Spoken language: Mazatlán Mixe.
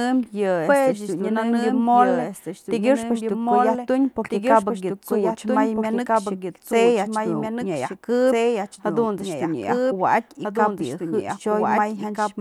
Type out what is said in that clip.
Jue ëch dun nënëm yë este aáx dun nyënëmbyë mole tykyëxpë yaj tunyë porque kap yë t'suchyë may myënëkxyë tse'ey a'ax dun nyë yajkëbyë jadunt's a'ax nyë yaj kuwa'atyë y kap